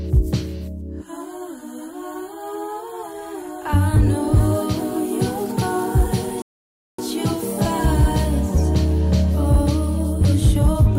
I know